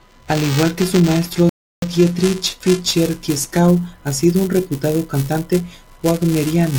Al igual que su maestro Dietrich Fischer-Dieskau, ha sido un reputado cantante wagneriano.